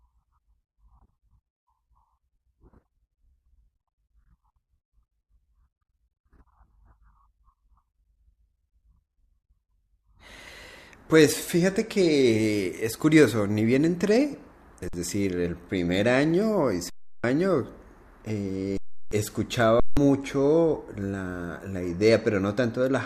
Pues fíjate que es curioso, ni bien entré, es decir, el primer año y año, eh, escuchaba mucho la, la idea, pero no tanto de la,